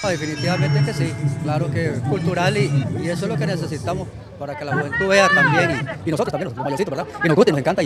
definitivamente que sí, claro que cultural y, eso es lo que necesitamos para que la juventud vea también y, nosotros también, los, mayorcitos, ¿verdad? Y nos gusta y nos encanta y